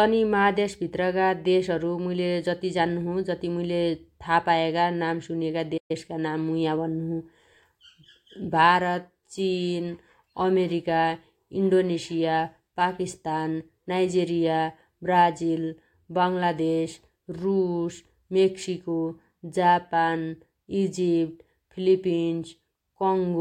तनि महादेश भित्रगा देशहरु मुइले जति जान्नोछु जति मुइले थापा पाएगा नाम सुनेगा देशगा नाम मु या भन्नोछु । भारत चीन America Indonesia Pakistan Nigeria Brazil Bangladesh रुस मेक्सिको जापान इजिप्ट फिलिपिन्स क‌ंगो